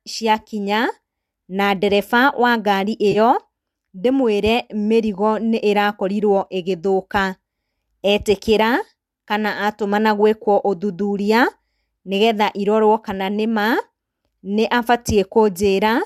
yakinya, na ndereba wa ngari ĩyo ndĩmwĩre mĩrigo nĩĩrakorirwo ĩgĩthũka. Etĩkĩra kana atũmana gwĩko ũthuthuria, nĩgetha irorwo kana nĩ maa nĩabatiĩ kũnjĩra